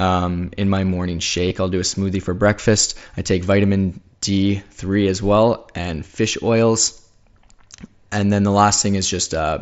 um, in my morning shake. I'll do a smoothie for breakfast. I take vitamin D3 as well and fish oils and then the last thing is just uh,